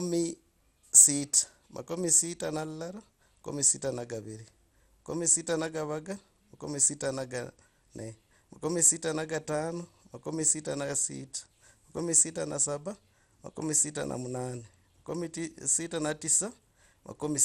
sita, makumi sita na lilala, makumi sita na gaviri, makumi na sita na gavaga, makumi sita na kanne, makumi sita na katano, makumi sita na sita, makumi sita na saba, makumi sina na munane, makumi sita na tisa, makumi na